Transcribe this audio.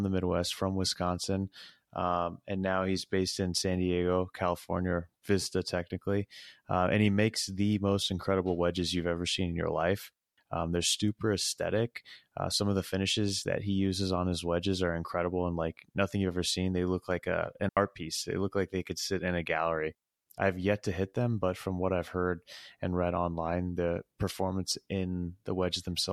the Midwest, from Wisconsin. Um, and now he's based in San Diego, California, Vista, technically. Uh, and he makes the most incredible wedges you've ever seen in your life. Um, they're super aesthetic. Uh, some of the finishes that he uses on his wedges are incredible and like nothing you've ever seen. They look like a, an art piece. They look like they could sit in a gallery. I've yet to hit them, but from what I've heard and read online, the performance in the wedges themselves